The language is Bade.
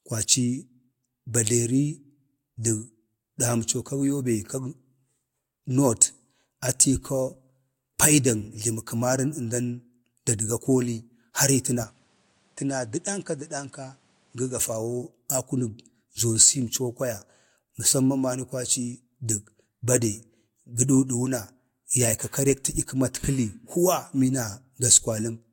kwaci baderi dəg adhamco kag yobe north ata iika paidan jləməkəmarən əmdan dadga akooli də danka gə gafawo zone c əmco kwaya məsəmman mani kwaci dək bade gə duduwu na yankəg kareg tədyi kəmatkəli huwa məna gaskwatəm,